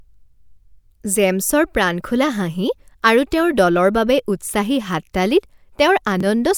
জেমছৰ প্ৰাণখোলা হাঁহি আৰু তেওঁৰ দলৰ বাবে উৎসাহী হাততালিত তেওঁৰ আনন্দ